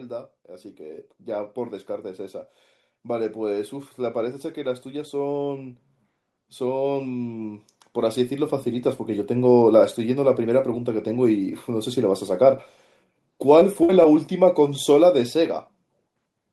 Zelda, así que ya por descarte es esa. Vale, pues, uff, la parece ser que las tuyas son... Son, por así decirlo, facilitas, porque yo tengo, la, estoy yendo a la primera pregunta que tengo y uf, no sé si la vas a sacar. ¿Cuál fue la última consola de Sega?